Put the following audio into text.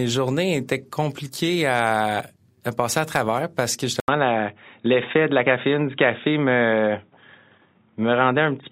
journées étaient compliquées à, à passer à travers parce que justement l'effet de la caféine du café me me rendait un petit